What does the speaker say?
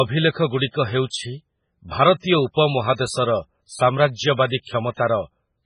ଅଭିଲେଖଗୁଡ଼ିକ ହେଉଛି ଭାରତୀୟ ଉପମହାଦେଶର ସାମ୍ରାଜ୍ୟବାଦୀ କ୍ଷମତାର